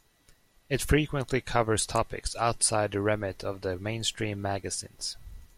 It frequently covers topics outside the remit of the mainstream magazines.